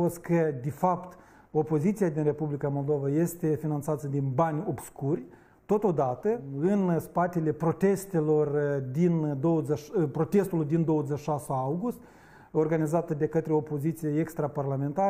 că, de fapt, opoziția din Republica Moldova este finanțată din bani obscuri, Totodată, în spatele protestelor eh, din 20, eh, protestul din 26 august, organizată de către opoziție extraparlamentare,